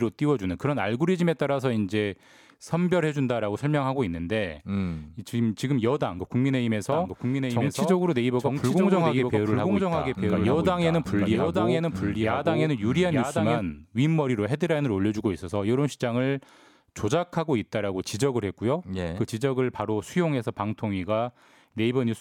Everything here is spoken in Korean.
띄워주는 그런 알고리즘에 따라서 이제 선별해준다라고 설명하고 있는데 음. 지금 지금 여당 그 국민의힘에서 정치적으로 네이버가 불공정하게 배열을 하고 있다. 그러니까 음. 여당에는 불리하고 음. 야당에는 유리한 뉴스만 윗머리로 헤드라인을 올려주고 있어서 이런 시장을 조작하고 있다라고 지적을 했고요. 예. 그 지적을 바로 수용해서 방통위가 네이버 뉴스